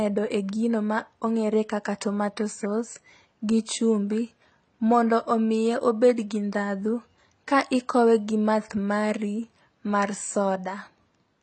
medo e gi no ma ong'ere kaka tomato sauce gi chumbi mondo omiye obed gi ndhadhu ka ikowe gi math mari mar soda.